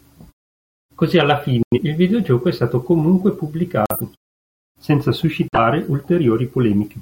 Così alla fine il videogioco è stato comunque pubblicato, senza suscitare ulteriori polemiche.